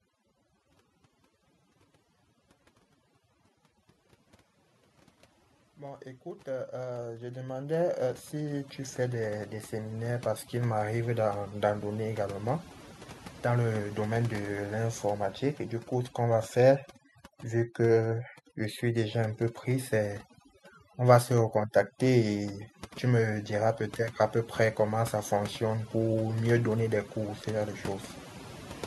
Bon, écoute, euh, euh, je demandais euh, si tu fais des, des séminaires parce qu'il m'arrive d'en d'en donner également dans le domaine de l'informatique. Et du coup, ce qu'on va faire, vu que je suis déjà un peu pris, c'est on va se recontacter et tu me diras peut-être à peu près comment ça fonctionne pour mieux donner des cours, ce genre de choses.